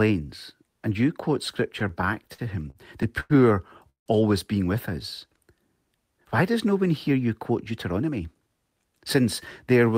complains, and you quote scripture back to him, the poor always being with us, why does no one hear you quote Deuteronomy? since there